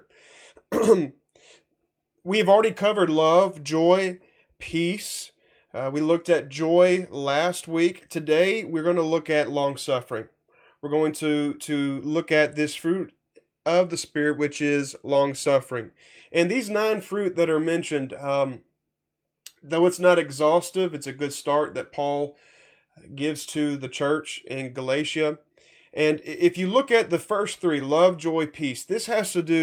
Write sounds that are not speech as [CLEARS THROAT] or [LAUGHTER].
[CLEARS THROAT] we have already covered love, joy, peace. Uh, we looked at joy last week. Today, we're going to look at long suffering. We're going to, to look at this fruit of the Spirit, which is long suffering. And these nine fruit that are mentioned, um, though it's not exhaustive, it's a good start that Paul gives to the church in Galatia. And if you look at the first three love, joy, peace this has to